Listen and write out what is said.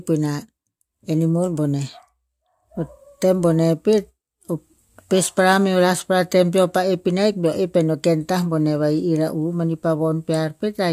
epina animal boneh. O tem boneh pet, o pespera meo laspara tem peo pa epinia ahik beo epina ken tah boneh va'i era'u mani pa von pear pet